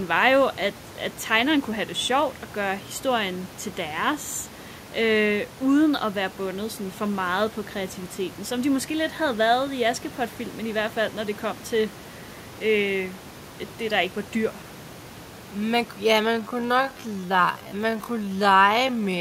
var jo, at, at tegneren kunne have det sjovt og gøre historien til deres, øh, uden at være bundet sådan for meget på kreativiteten, som de måske lidt havde været i Askepot-filmen, i hvert fald når det kom til øh, det, der ikke var dyr. Man, ja, man kunne nok lege, man kunne lege